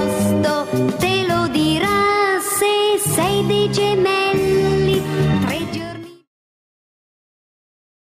dei gemelli, tre giorni belli, stasera